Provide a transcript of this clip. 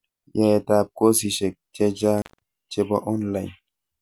Yatetab kosisek chechang chebo online